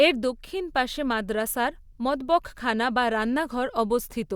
এর দক্ষিণ পাশে মাদ্রাসার মতবখখানা বা রান্নাঘর অবস্থিত।